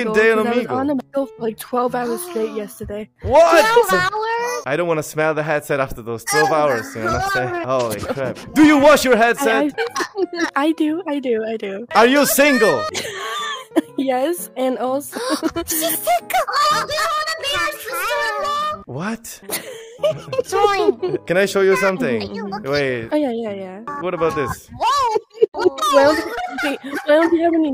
day on Omegle. I was on Omegle for like 12 hours straight yesterday. What? 12 hours? I don't want to smell the headset after those 12 hours, you know Holy crap. Do you wash your headset? I, I, I do, I do, I do. Are you single? Yes, and also. She's sick. Oh, do you wanna be our sister-in-law? What? Join. Can I show you something? Wait. Oh yeah, yeah, yeah. What about this? Whoa! Well, why don't you have any